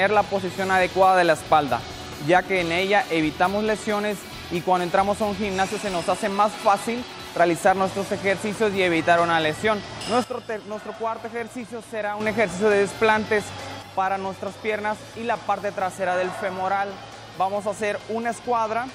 la posición adecuada de la espalda, ya que en ella evitamos lesiones y cuando entramos a un gimnasio se nos hace más fácil realizar nuestros ejercicios y evitar una lesión. Nuestro, cuarto ejercicio será un ejercicio de desplantes para nuestras piernas y la parte trasera del femoral. Vamos a hacer una escuadra